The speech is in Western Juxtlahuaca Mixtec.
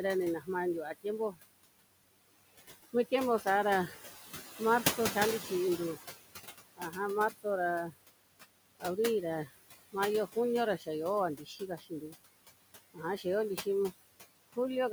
ra ninajma tivua tiempo, mi tiempo saa ra marzo xiantu chiintu aja marzo ra abri ra, mayo, juno ra xia yova ntixi kaxintu, aja xia yoo ntixi juli'ka